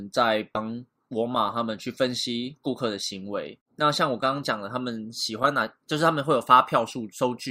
在帮我马他们去分析顾客的行为。那像我刚刚讲的，他们喜欢哪，就是他们会有发票数收据